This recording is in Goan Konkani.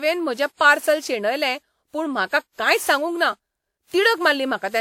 सेवेन म्हजें पार्सल शेणयलें पूण म्हाका कांयच सांगुंक ना. तिडक मारली म्हाका तेन्ना.